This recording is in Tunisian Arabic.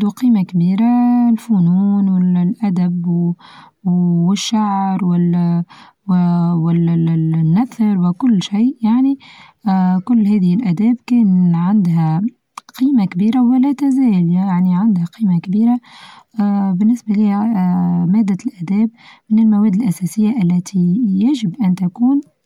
قيمة كبيرة الفنون والأدب والشعر والنثر وكل شيء يعني كل هذه الآداب كان عندها قيمة كبيرة ولا تزال يعني عندها قيمة كبيرة، اه بالنسبة لي اه مادة الاداب من المواد الأساسية التي يجب أن تكون